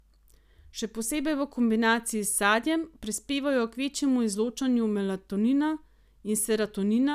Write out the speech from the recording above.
Še posebej v kombinaciji s sadjem, prispevajo k večjemu izločanju melatonina in serotonina,